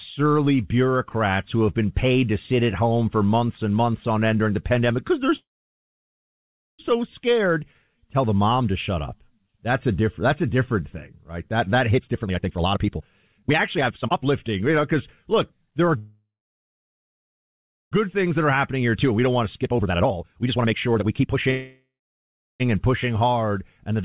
surly bureaucrats who have been paid to sit at home for months and months on end during the pandemic because they're so scared tell the mom to shut up. That's a different, that's a different thing, right? That, that hits differently, I think, for a lot of people. We actually have some uplifting, you know, cause look, there are good things that are happening here too. We don't want to skip over that at all. We just want to make sure that we keep pushing and pushing hard and that